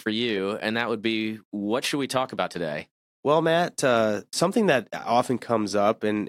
for you, and that would be what should we talk about today? Well, Matt, uh, something that often comes up, and,